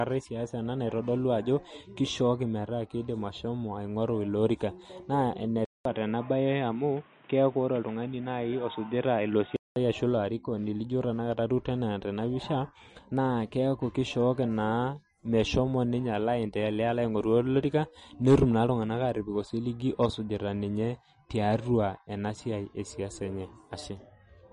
esiasa ena naitodolu ajo, kishooki metaa kiidim ashomo aingorru iloorika. Naa enetipat ena baye amu, keaku wore oltungani naai osujita ilo siasai ashu ilo arikoni lijo tenakata Ruto enaa tenapisha, naa keaku kishooki naa meshomo ninye alo aendelea aingorru olorika, netum naa iltunganak aatipik osiligi oosujita ninye tiatua ena siai esiasa enye, Ashe.